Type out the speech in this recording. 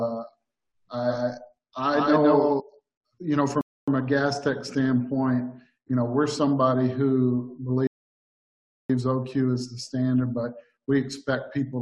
Uh, I I know, you know, from a gas tech standpoint, you know, we're somebody who believes OQ is the standard, but we expect people